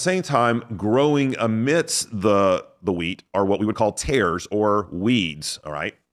same time, growing amidst the, the wheat are what we would call tares or weeds, all right?